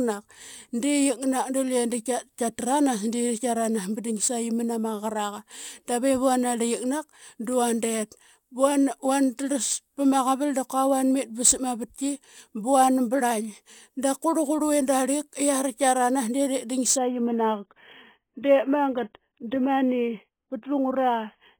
qinak de qiknak de da kia, kia tranas de qia ranas ba ding sa qi manama qaqaraqae. Davivan narli qiknak du vandet ba vana. van trlas pa ma qaval da kua van mil ba sap ma vatki ba van brlaing dap kurl aa qurluvin darlik i aritk kia ranas de di ding sa qi. manaqak. Diip mangat da mani vat lungura